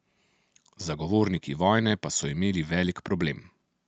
Zagovorniki vojne pa so imeli velik problem.